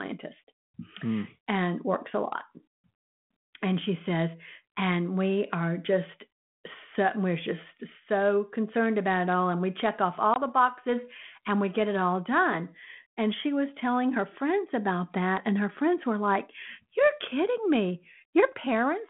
mm. and works a lot. And she says, and we are just so we're just so concerned about it all and we check off all the boxes and we get it all done and she was telling her friends about that and her friends were like you're kidding me your parents